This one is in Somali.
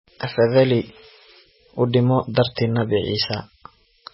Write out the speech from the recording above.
Afadhali uudimo darti nabii Issa.